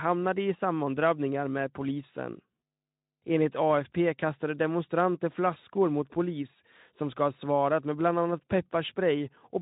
hamnade i sammandrabbningar med polisen. Enligt AFP kastade demonstranter flaskor mot polis som ska ha svarat med bland annat pepparspray och